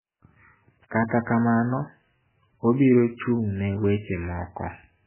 Kata kamano obiro chung` ne weche moko